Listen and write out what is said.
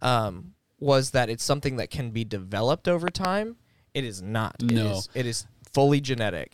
um, was that it's something that can be developed over time. It is not. No. It is, it is fully genetic.